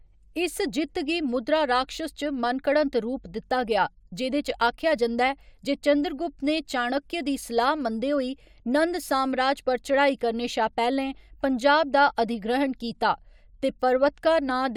इस जित्त गी मुद्राराक्षस च मनघड़त रूप दित्ता गेआ, जेह्‌‌‌दे च आखेआ जंदा ऐ जे चंद्रगुप्त ने चाणक्य दी सलाह्‌‌ मनदे होई नंद सामराज पर चढ़ाई करने शा पैह्‌लें पंजाब दा अधिग्रहण कीता ते परवत्का नांऽ